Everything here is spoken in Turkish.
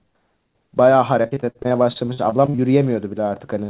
bayağı hareket etmeye başlamış. Ablam yürüyemiyordu bile artık hani